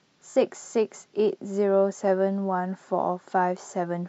six six eight zero seven one four five seven